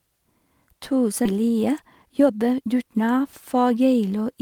1000 frivillige jobber dugnad for Geilo